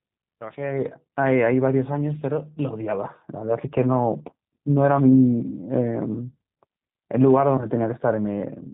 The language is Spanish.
Trabajé ahí, ahí- ahí varios años, pero lo odiaba. La verdad es que no, no era mi, eh, el lugar donde tenía que estar. Y me-